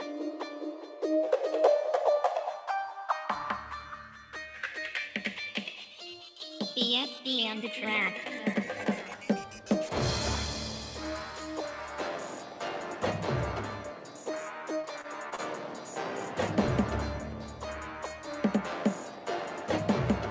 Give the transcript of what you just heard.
BSB on the track.